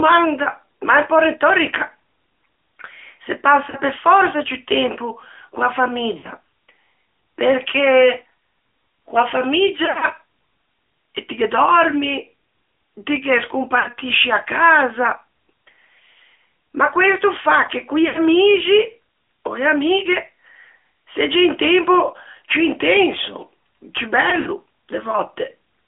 domanda, ma un pö retòrica: se passa pe fòrsa ciù tempo co-a famiggia, perché co-a famiggia ti ghe dòrmi, ti ghe scompartisci a casa. Ma questo fa che co-i amixi, ò e amighe, segge un tempo ciù intenso, ciù bello, de vòtte.